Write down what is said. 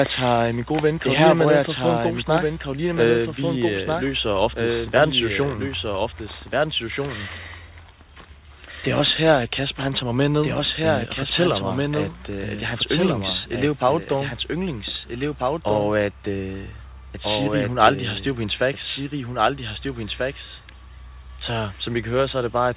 Det er her, hvor jeg tager øh, min gode ven Karoline med ned for at få en god snak. Øh, vi øh, løser oftest verdenssituationen. Det er også her, at Kasper han tager mig med ned øh, og fortæller mig, at, øh, at jeg er hans yndlingselev på Outdoor, og at, øh, at Siri hun aldrig har styr på hendes fax.